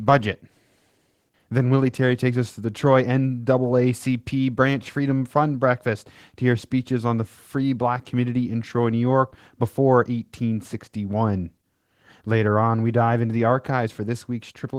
budget. Then Willie Terry takes us to the Troy NAACP Branch Freedom Fund breakfast to hear speeches on the free black community in Troy, New York before 1861. Later on, we dive into the archives for this week's Triple